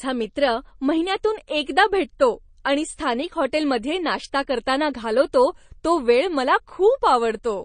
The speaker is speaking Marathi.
मित्र महिन्यातून एकदा भेटतो आणि स्थानिक हॉटेलमध्ये नाश्ता करताना घालवतो तो वेळ मला खूप आवडतो.